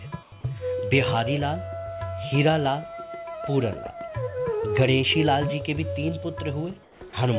हुए बिहारी लाल हीरा लाल पूरन लाल गणेशी लाल जी के भी तीन पुत्र हुए हनुमान